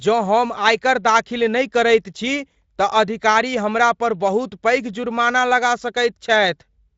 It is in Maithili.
जँ हम आयकर दाखिल नहि करैत छी तऽ अधिकारी हमरा पर बहुत पैघ जुर्माना लगा सकैत छथि।